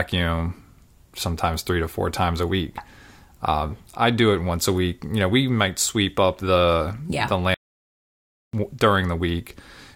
vacuum sometimes three to four times a week. Um, I do it once a week. You know, we might sweep up the yeah. the laminate w- during the week,